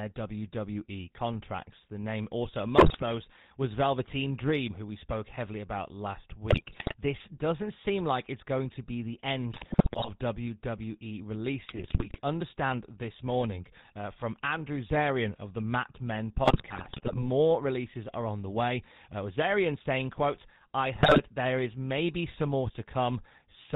WWE contracts. The name also amongst those was Velveteen Dream, who we spoke heavily about last week. This doesn't seem like it's going to be the end of WWE releases. We understand this morning uh, from Andrew Zarian of the Mat Men podcast that more releases are on the way. Uh, Zarian saying, quote, I heard there is maybe some more to come, some